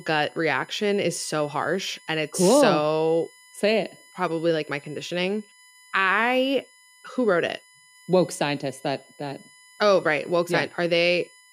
gut reaction is so harsh and it's cool. so say it. Probably like my conditioning. I who wrote it? Woke scientists that that Oh, right. Woke yeah. scientists. Are they